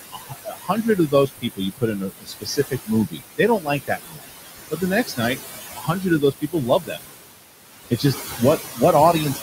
100 of those people you put in a, a specific movie they don't like that movie but the next night 100 of those people love that movie it's just what what audience